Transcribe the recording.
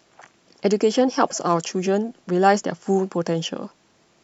education helps our children realise their full potential